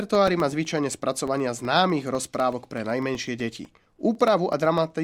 repertoári má zvyčajne spracovania známych rozprávok pre najmenšie deti. Úpravu a